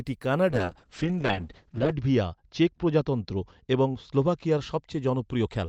এটি Canada, Finland, Latvia, চেক প্রজাতন্ত্র এবং স্লোভাকিয়ার সব চেয়ে জনপ্রিয় খেলা।